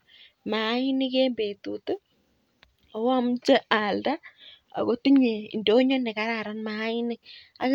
maainik eng betut ako amuche aalda akotinyei ndonyo ne kararan maainik.